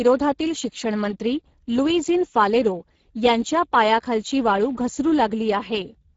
विरोधातील शिक्षणमंत्री लुइझिन फालेरो यांच्या पायाखालची वाळू घसरू लागली आहे.